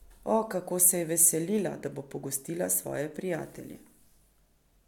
O, kako se je veselila, da bo pogostila svoje prijatelje.